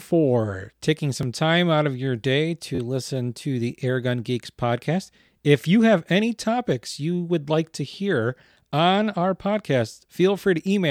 for taking some time out of your day to listen to the Airgun Geeks podcast. If you have any topics you would like to hear on our podcast, feel free to email